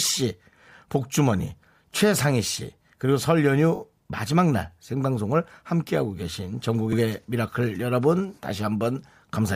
정씨, 복주머니, 최상희씨, 그리고 설 연휴 마지막 날 생방송을 함께하고 계신 전국의 미라클 여러분, 다시 한번 감사